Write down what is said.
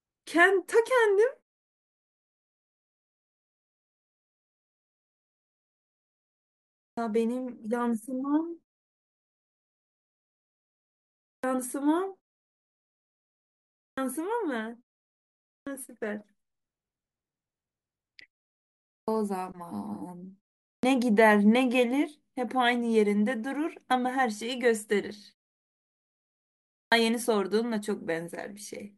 ken, ta kendim. Ya benim yansımam, yansımam, yansımam mı? Ha, süper. O zaman ne gider ne gelir hep aynı yerinde durur ama her şeyi gösterir. yeni sorduğunla çok benzer bir şey.